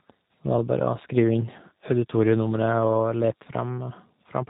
Så var det bare å skrive inn auditorienummeret og lete fram fram